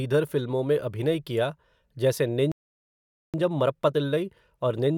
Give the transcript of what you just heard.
श्रीधर फिल्मों में अभिनय किया जैसे नेंजम मरप्पातिल्लई और